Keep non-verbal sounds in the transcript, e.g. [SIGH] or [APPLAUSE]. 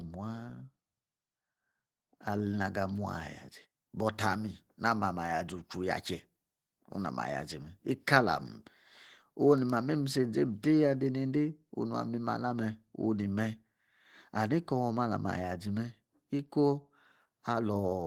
waa [HESITATION] ali nei ga'anmua ayazi but ame na ma mi aya zi uchu-yache onua ma ya zi me. Ika lam [UNINTELLIGIBLE] onu ni imameim itsi eizeim tei adei niyendei. Onung ami ma la me onung ni me. And ikoor mome alamaya zime ikor alii